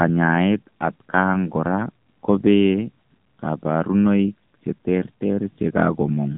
Kanyaaet atkaang koraa kopee kaparunoik cheterter chekamong